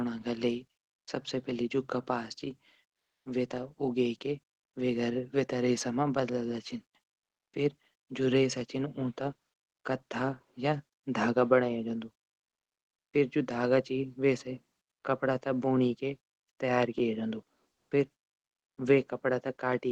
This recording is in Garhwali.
तले सबसे पैली जू कपास च वेथे उगै की वेथे रेशा बदलदा छन फिर जू. रेशा छन ऊंथै कथा य धागा बणै ज्यांदू फिर जू धागा छन वेसे कपडा थै बूणी तै तैयार किए जांदू। फिर वे कपडा तै काटी